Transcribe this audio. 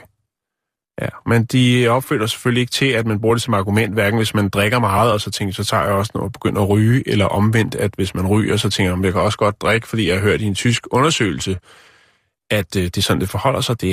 Ja, men de opfylder selvfølgelig ikke til, at man bruger det som argument, hverken hvis man drikker meget, og så tænker, så tager jeg også noget og begynder at ryge, eller omvendt, at hvis man ryger, så tænker man, jeg kan også godt drikke, fordi jeg har hørt i en tysk undersøgelse, at øh, det er sådan, det forholder sig. Det